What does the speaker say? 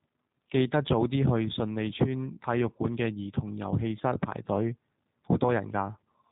記得早啲去順利邨體育館嘅兒童遊戲室排隊，好多人㗎。